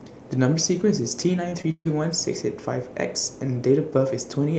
The Number sequence IS T nine three two one six eight five X and Date of birth IS twenty